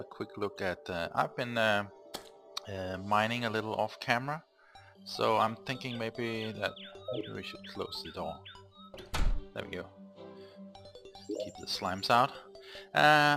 a quick look at uh, I've been uh, uh, mining a little off camera so I'm thinking maybe that maybe we should close the door. There we go. Keep the slimes out. Uh,